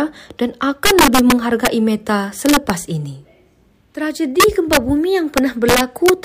dan akan lebih menghargai Meta selepas ini. Tragedi gempa bumi yang pernah berlaku